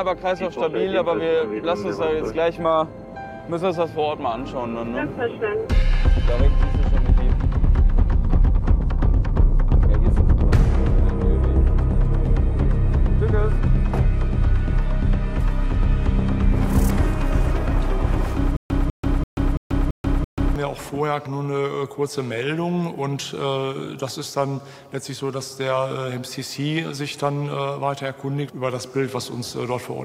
aber Kreislauf stabil, aber wir lassen uns da jetzt gleich mal, müssen uns das vor Ort mal anschauen dann. Ne? verstanden. wir auch vorher nur eine äh, kurze Meldung. Und äh, das ist dann letztlich so, dass der äh, MCC sich dann äh, weiter erkundigt über das Bild, was uns äh, dort vor Ort